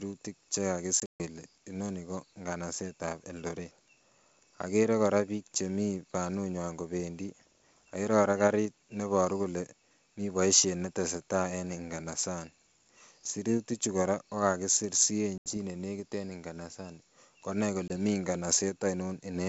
sirutik chekakisir kele inoni ko nganasetab Eldoret. Okere kora biik chemii banunywan kobendii, okere kora kariit neboru kole mi boisiet netesetai eng nganasani sirutik chu kora kokakisir si en chi nenekit en nganasani konai kole mi nganaset oinon